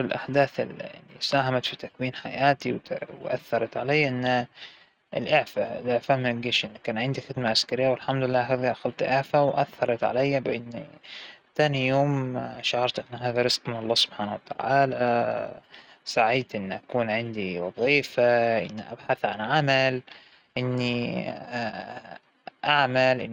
أثر فينى وساهم بتكوين حياتى وشخصيتى، هو وفاة والدى الله يرحمه، يوم رحل الوالد أنا أختلفت تماماً، أتغيرت صرت شخصية ناضجة مبكراً، عاقلة أكثر تحملت مسؤولية بسن صغير، هديك الطفلة اللى